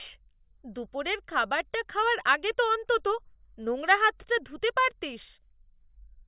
দুপুরের খাবারটা খাওয়ার আগে তো অন্তত নোংরা হাতটা ধুতে পারতিস।।